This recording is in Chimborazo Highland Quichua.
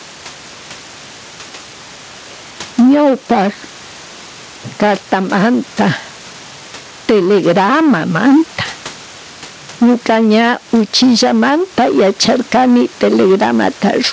Ñawpak cartamanta telegramanta, ñuka ña uchillamanta yacharkani telegramata